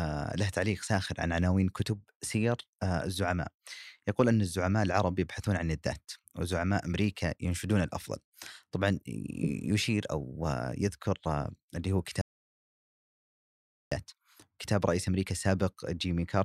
آه، له تعليق ساخر عن عناوين كتب سير آه، الزعماء يقول أن الزعماء العرب يبحثون عن الذات وزعماء أمريكا ينشدون الأفضل طبعا يشير أو يذكر اللي هو كتاب الذات كتاب رئيس أمريكا السابق جيمي